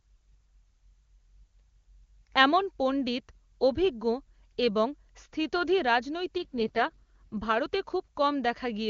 এমন পণ্ডিত, অভিজ্ঞ এবং, স্থিতধী রাজনৈতিক নেতা, ভারতে খুব কম দেখা